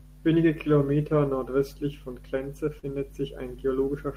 Wenige Kilometer nordwestlich von Clenze findet sich ein geologischer